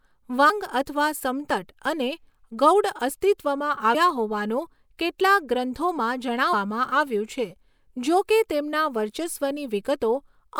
Wang અથવા સમતટ અને ગૌડ અસ્તિત્વમાં આવ્યા હોવાનું કેટલાક ગ્રંથોમાં જણાવવામાં આવ્યું છે, જોકે તેમના વર્ચસ્વની વિગતો